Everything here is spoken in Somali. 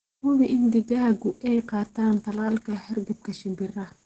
Hubi in digaaggu ay qaataan tallaalka hargabka shimbiraha.